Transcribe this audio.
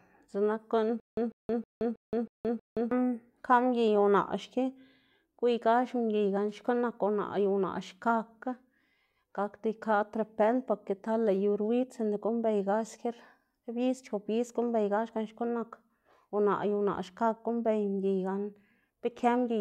dzi'k nak gu'n ika' mgiy una' xki, gwiygax mgiy gan xku'n nak una' y una' xkakga, gakda ika' trepend poke tal lë' yu ruid, sinda guꞌnnbeygax sker tib is chop is guꞌnnbeygax gan xkuꞌn nak unaꞌ y unaꞌ xkakga guꞌnnbey mgiy gan be mgiy